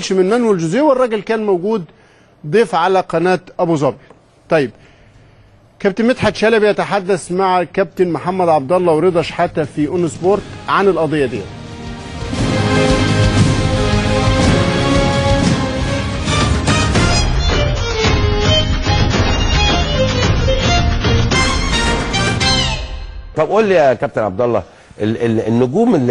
من مانويل جوزيه والراجل كان موجود ضيف على قناه ابو ظبي طيب كابتن مدحت شلبي يتحدث مع كابتن محمد عبد الله ورضا شحاته في اون سبورت عن القضيه دي طب قول لي يا كابتن عبد الله النجوم